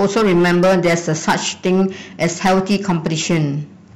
also remember there is a such thing as healthy competition